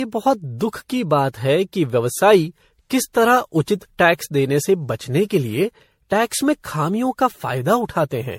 बहुत दुख की बात है कि व्यवसायी किस तरह उचित टैक्स देने से बचने के लिए टैक्स में खामियों का फ़ायदा उठाते हैं